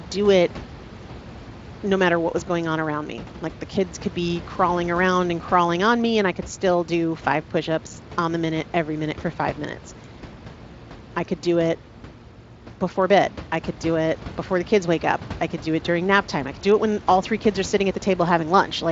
do it no matter what was going on around me. Like the kids could be crawling around and crawling on me, and I could still do five push ups on the minute every minute for five minutes. I could do it before bed. I could do it before the kids wake up. I could do it during nap time. I could do it when all three kids are sitting at the table having lunch. Like